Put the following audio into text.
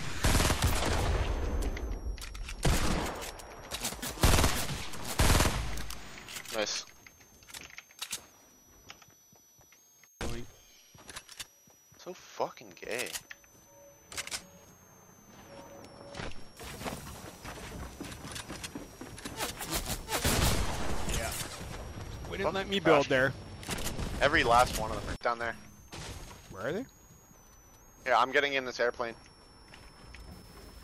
Nice. So fucking gay. Wait, didn't let me build there. Every last one of them are down there. Where are they? Yeah, I'm getting in this airplane.